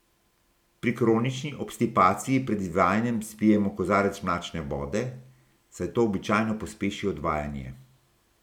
Pri kronični obstipaciji pred izvajanjem spijemo kozarec mlačne vode, saj to običajno pospeši odvajanje.